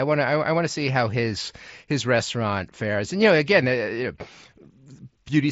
I want to I, I want to see how his his restaurant fares. And you know, again, uh, you know, beauty